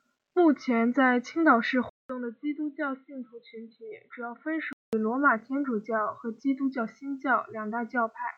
目前在青岛市活动的基督教信徒群体主要分属于罗马天主教和基督教新教两大教派